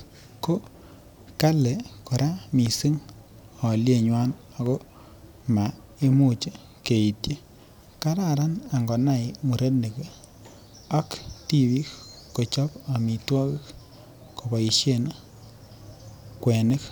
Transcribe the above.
ko kora kali mising olienywan ak ko maimuch keityi, kararan ing'onai murenik ak tibik kochob amitwokik koboishen kwenik